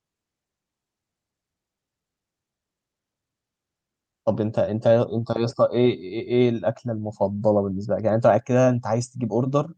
طب انت انت انت يا اسطى ايه ايه إيه الاكله المفضله بالنسبه لك يعني انت بعد كده انت عايز تجيب اوردر